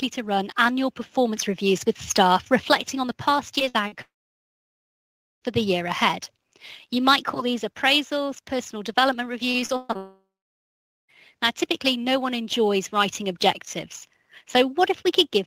to run annual performance reviews with staff reflecting on the past year's outcomes for the year ahead. You might call these appraisals, personal development reviews or something Now typically no one enjoys writing objectives. So what if we could give